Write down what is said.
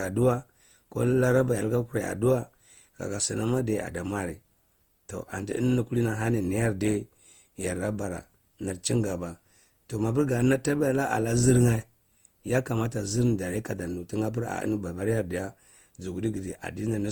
adu’a, ko laraba kayar liha kurai adu’a kaka sinam adai mwarri toh anti kulinili niyar dai yarda bara chingaba toh mapir gala martabadai ana zirayeh, yakamata zirde kaza nutinyeh apir ah eni babar-yar diya ziguda ka ngizi adinimi